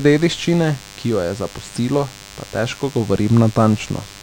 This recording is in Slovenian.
dediščine, ki jo je zapustilo, pa težko govorim natančno.